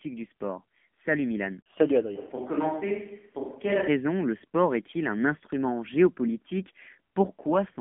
du sport. Salut Milan. Salut Adrien. Pour commencer, pour quelles raisons le sport est-il un instrument géopolitique pourquoi s'en